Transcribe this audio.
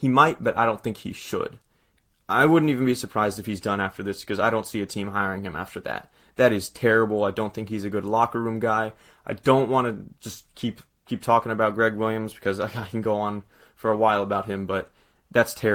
He might, but I don't think he should. I wouldn't even be surprised if he's done after this because I don't see a team hiring him after that. That is terrible. I don't think he's a good locker room guy. I don't want to just keep keep talking about Gregg Williams because I, I can go on for a while about him, but that's terrible.